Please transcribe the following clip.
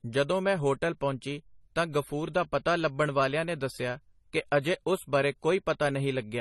ਜਦੋਂ ਮੈਂ ਹੋਟਲ ਪਹੁੰਚੀ ਤਾਂ ਗ਼ਫੂਰ ਦਾ ਪਤਾ ਲੱਭਣ ਵਾਲਿਆਂ ਨੇ ਦੱਸਿਆ ਕਿ ਅਜੇ ਉਸ ਬਾਰੇ ਕੋਈ ਪਤਾ ਨਹੀਂ ਲੱਗਿਆ.